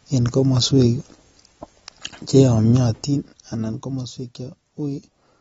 en komoswek cheyomnyotin anan komoswek che uui